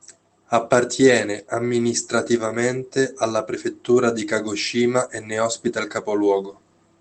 Appartiene amministrativamente alla prefettura di Kagoshima e ne ospita il capoluogo.